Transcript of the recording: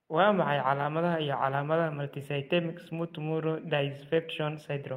Waa maxay calamadaha iyo calaamadaha Multisystemic smooth muru dysfunction syndrome?